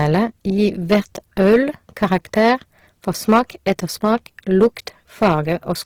Panelet gir hvert øl karakter for smak, ettersmak, lukt , farge og